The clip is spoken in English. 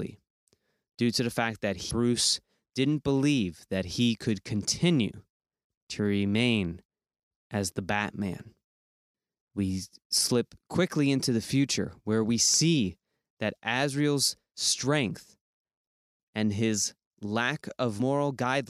due to the fact that he Bruce didn't believe that he could continue to remain as the Batman. We slip quickly into the future where we see that Azrael's strength and his lack of moral